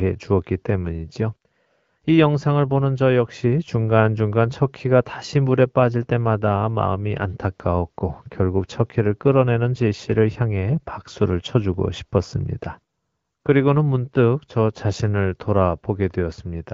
주었기 때문이죠. 이 영상을 보는 저 역시 중간중간 척키가 다시 물에 빠질 때마다 마음이 안타까웠고 결국 척키를 끌어내는 제시를 향해 박수를 쳐주고 싶었습니다. 그리고는 문득 저 자신을 돌아보게 되었습니다.